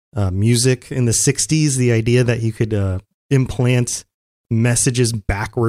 uh, music. In the 60s, the idea that you could uh, implant messages backwards